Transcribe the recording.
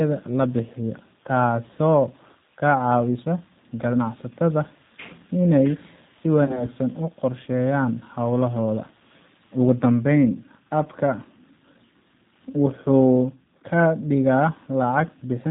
la bixiyo, taasoo ka caawisa ganacsatada inay si wanaagsan u qorsheeyaan hawlahooda. Ugu dambeyn, app ka wuxuu ka dhigaa lacag